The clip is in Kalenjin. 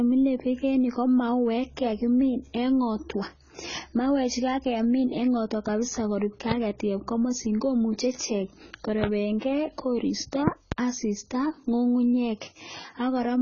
chemilebik en yuu ko mauek chekakimin en ngo'twa, mauechu kakimin kabisaa korupke ak ngo'twa korupke ak ketikab komosin komuche ichek korebengekoristo, asista, ng'ung'unyek ak kora